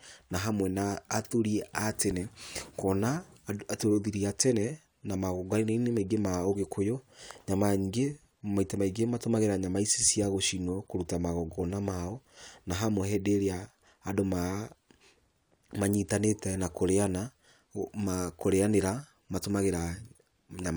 na hamwe na athuri a tene kuona atĩ athuri a tene na magongona-inĩ maingĩ ma Ũgĩkũyũ, nyama nyingĩ, maita maingĩ matũmagĩra nyama ici cia gũcinwo kũruta magongona mao, na hamwe hĩndĩ ĩrĩa andũ manyitanĩte na kũrĩana, kũrĩanĩra matũmagĩra nyama